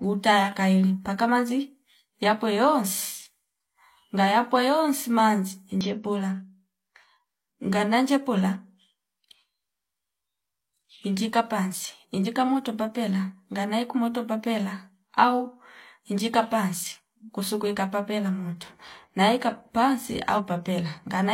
utaya kaili paka manzi yakwe yonsi ngaya pwayo simansi inje pola ngana njepola injika pansi injika moto papela ngana iku moto papela au injika pansi kusu kweika papela moto naika pansi au papela nganaika